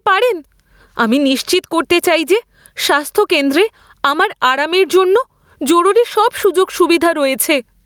পারেন? আমি নিশ্চিত করতে চাই যে স্বাস্থ্য কেন্দ্রে আমার আরামের জন্য জরুরি সব সুযোগ সুবিধা রয়েছে।